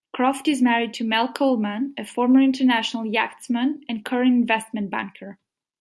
Croft is married to Mel Coleman, a former international yachtsman and current investment banker.